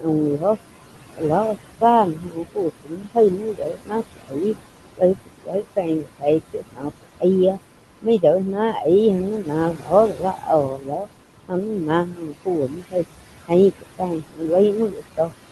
aum loh. Ló tsá no joh úh fu tsá ni jaig muo yoig náh tsá aig laih tsá kieg sein la jeí tsi noh tsá aíh oh main yoi náh aig ni náh loh do báh óh loh joh ni náh uh fu ni jaí. Jain ká tain laig muo já kóh